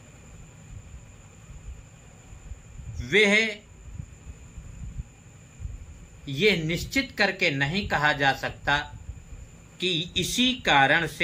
वह यह निश्चित करके नहीं कहा जा सकता कि इसी कारण से